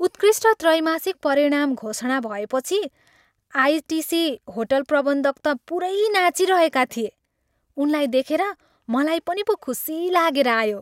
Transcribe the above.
उत्कृष्ट त्रैमासिक परिणाम घोषणा भएपछि आइटिसी होटल प्रबन्धक त पुरै नाचिरहेका थिए। उनलाई देखेर मलाई पनि पो खुसी लागेर आयो।